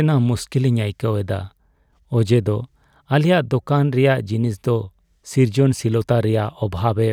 ᱢᱩᱥᱠᱤᱞᱤᱧ ᱟᱹᱭᱠᱟᱹᱣ ᱮᱫᱟ ᱚᱡᱮᱫᱚ ᱟᱞᱮᱭᱟᱜ ᱫᱳᱠᱟᱱ ᱨᱮᱭᱟᱜ ᱡᱤᱱᱤᱥ ᱫᱚ ᱥᱨᱤᱡᱚᱱᱥᱤᱞᱚᱛᱟ ᱨᱮᱭᱟᱜ ᱚᱵᱷᱟᱵᱽ ᱮ